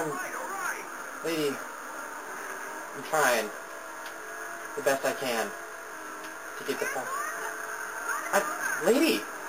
Lady... I'm trying the best I can to get the... I, lady!